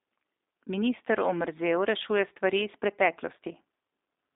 Minister omerzel rešuje stvari iz preteklosti.